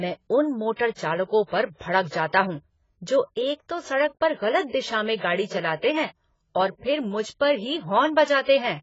मैं उन मोटर चालकों पर भड़क जाता हूँ जो एक तो सड़क पर गलत दिशा में गाड़ी चलाते हैं और फिर मुझ पर ही हॉर्न बजाते हैं।